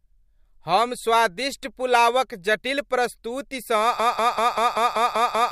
हम स्वादिष्ट पुलावक जटिल प्रस्तुतिसँ